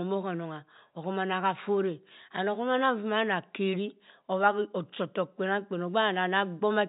omo okhe onong ohemanah hafforr e. And ohomanah nvoma ana keri, obhahi osii otokpenankpen ogbe wani ana gbor machi